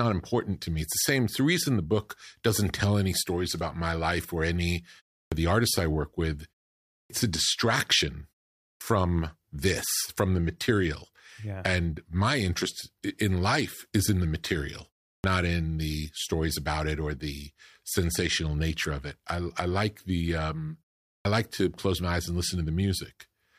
not important to me. It's the same. It's the reason the book doesn't tell any stories about my life or any of the artists I work with. It's a distraction from this, from the material. Yeah. And my interest in life is in the material, not in the stories about it or the sensational nature of it. I, I like the um, I like to close my eyes and listen to the music.